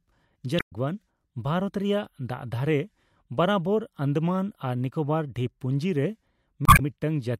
ᱵᱟᱜᱽᱣᱟᱱ ᱵᱷᱟᱨᱚᱛ ᱨᱮᱭᱟᱜ ᱫᱟᱜ ᱫᱷᱟᱨᱮ ᱵᱟᱨᱟᱵᱳᱨ ᱟᱱᱫᱟᱢᱟᱱ ᱟᱨ ᱱᱤᱠᱳᱵᱚᱨ ᱰᱷᱤᱯ ᱯᱩᱧᱡᱤ ᱨᱮ ᱢᱤᱫᱴᱟᱝ